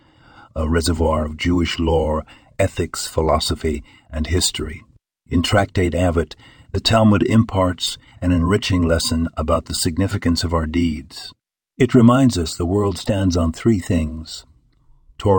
a reservoir of Jewish lore, ethics, philosophy, and history. In Tractate Avot, the Talmud imparts an enriching lesson about the significance of our deeds. It reminds us the world stands on three things